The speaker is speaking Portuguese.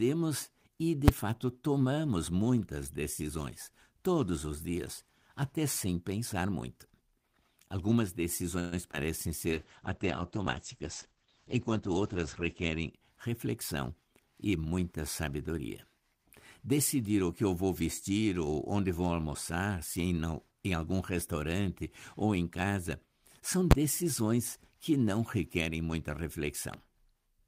podemos e de fato tomamos muitas decisões todos os dias, até sem pensar muito. Algumas decisões parecem ser até automáticas, enquanto outras requerem reflexão e muita sabedoria decidir o que eu vou vestir ou onde vou almoçar, se em, não, em algum restaurante ou em casa, são decisões que não requerem muita reflexão.